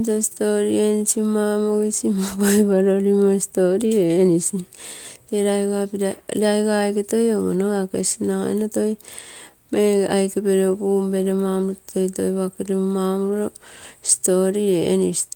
sinto story enisimo, mamamogisimo, paiparolimo toi sinto story enisi, tee laiga aike toi on-onogakesi, nagaino toi peliro ee aike mau moliro punpeliro mau nomoto toitoi pake rimo, mau nomoto story enisi